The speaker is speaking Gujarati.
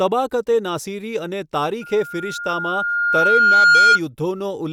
તબાકત એ નાસિરી અને તારીખ એ ફિરિશ્તામાં તરૈનના બે યુદ્ધોનો